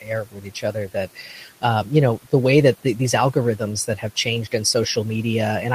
air with each other that, um, you know, the way that the, these algorithms that have changed in social media, and